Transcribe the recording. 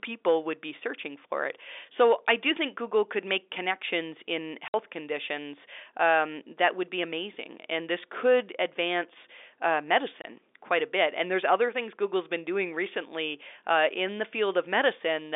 people would be searching for it. So I do think Google could make connections in health conditions um, that would be amazing. And this could advance uh, medicine quite a bit. And there's other things Google's been doing recently uh, in the field of medicine